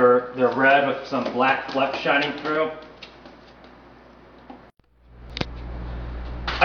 they're, they're red with some black flecks shining through.